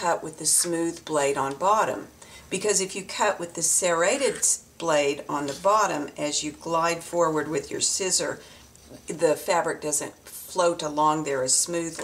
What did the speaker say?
cut with the smooth blade on bottom because if you cut with the serrated blade on the bottom as you glide forward with your scissor, the fabric doesn't float along there as smoothly.